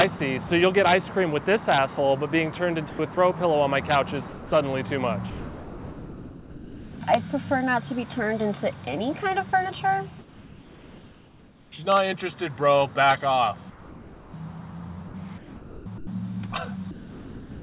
see. So you'll get ice cream with this asshole, but being turned into a throw pillow on my couch is suddenly too much. I'd prefer not to be turned into any kind of furniture. She's not interested, bro. Back off.